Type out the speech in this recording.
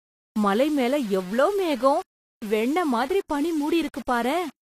மலை மேல எவ்ளோ மேகம்... வெண்ணெய் மாதிரி பனி மூடியிருக்கு பாரேன்...